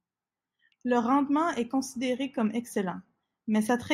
Le rendement est considéré comme excellent, mais sa très